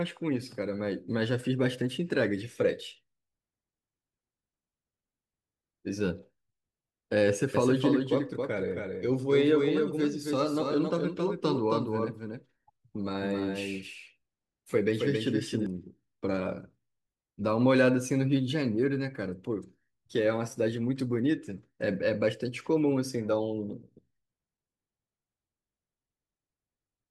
mais com isso, cara, mas, mas já fiz bastante entrega de frete. Pois é. É, você falou de helicóptero, cara, eu voei algumas vezes só, não, eu não tava pilotando, óbvio, né? Mas foi bem divertido, assim, pra Dá uma olhada assim no Rio de Janeiro, né, cara? Pô, que é uma cidade muito bonita. É, é bastante comum, assim, dar um.